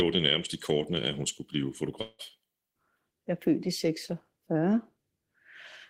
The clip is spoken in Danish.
lå det nærmest i kortene, at hun skulle blive fotograf. Jeg er født i 46,